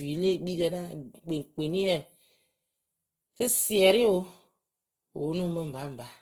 le ekpikǝ ra kpeŋkpeni yǝ sɩsɩɛrɩ oo wɨ poonu mɨmɨ baŋba.